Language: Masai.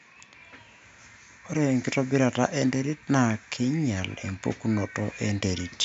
ore enkitobirata enterit naa keing'iel empikunoto e nterit